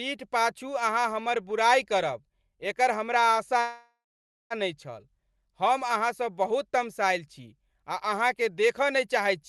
पीठ पाछू अहाँ हमर बुराइ करब एकर हमरा आशा नहि छल, हम अहाँसँ बहुत तमसायल छी आ अहाँकेँ देखऽ नहि चाहैत